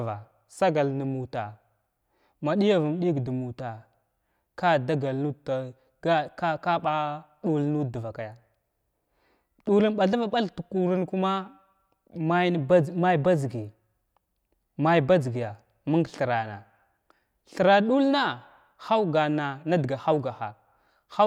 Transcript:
sagal na mutala ma diya vum ɗiga da muta ka dagal nud tan ka ka baɗul nud dvakayya ɗullən bathava ɓathg da kurən kuma mayn bajzg may bajzgəya mənthran thra ɗulnay huwgana na ɗaga hurgaha